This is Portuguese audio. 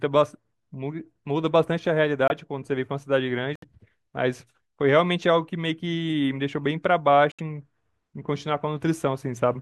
bas- mu- muda bastante a realidade quando você vem pra uma cidade grande. Mas foi realmente algo que meio que me deixou bem pra baixo em, em continuar com a nutrição, assim, sabe?